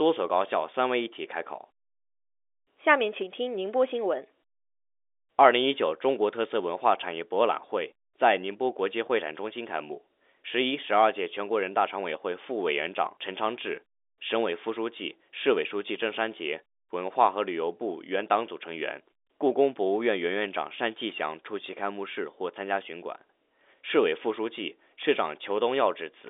多所高校“三位一体”开考。下面请听宁波新闻。二零一九中国特色文化产业博览会在宁波国际会展中心开幕。十一、十二届全国人大常委会副委员长陈昌智，省委副书记、市委书记郑山洁，文化和旅游部原党组成员、故宫博物院原院长单霁翔出席开幕式或参加巡馆。市委副书记、市长裘东耀致辞，